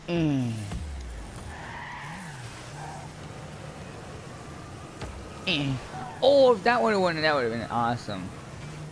Mm. Eh. Oh, if that would have won, that would have been awesome.